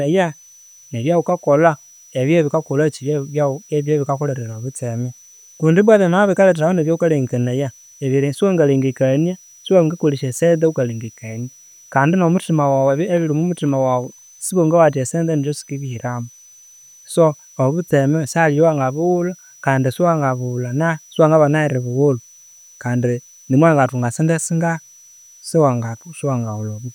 nebyaghukakolha, ebyo bybikokolhaki, byabikakulthera obutseme. Kundi ibwa byamabya ibikalethewa nebyaghukalengekanaya siwangalengekania, siwangakolesya sente ghukalengekania kandi no muthima waghu ebiri owma muthima waghu siwangabugha ghuthi esya sente nisyo sikibihiramo. So obutseme sihali oyowangabughulha kandi siwanga bughulha nahi, siwangabanaaheribughulhakandi namuwangathunga sente singahi siwanga siwanga ghula